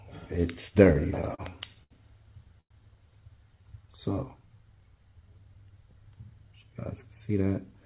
it's dirty though. So, you guys can see that